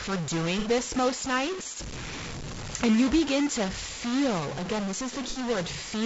for doing this most nights, and you begin to feel again, this is the key word feel